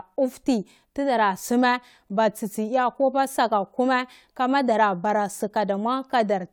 uftu tudara suma ba tsitsi ya kosoka kuma kama dara bura su gadama kadar